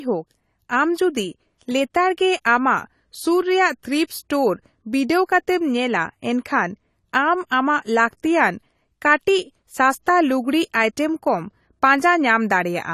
ᱟᱢ ᱡᱩᱫᱤ ᱞᱮᱛᱟᱲ ᱜᱮ ᱟᱢᱟᱜ ᱥᱩᱨ ᱨᱮᱭᱟᱜ ᱛᱷᱨᱤᱯᱴ ᱥᱴᱳᱨ ᱵᱤᱰᱟᱹᱣ ᱠᱟᱛᱮᱢ ᱧᱮᱞᱟ ᱮᱱᱠᱷᱟᱱ ᱟᱢ ᱟᱢᱟᱜ ᱞᱟᱹᱠᱛᱤᱭᱟᱱ ᱠᱟᱹᱴᱤᱪ ᱥᱟᱥᱛᱟ ᱞᱩᱜᱽᱲᱤᱡ ᱟᱭᱴᱮᱢ ᱠᱚᱢ ᱯᱟᱸᱡᱟ ᱧᱟᱢ ᱫᱟᱲᱮᱭᱟᱜᱼᱟ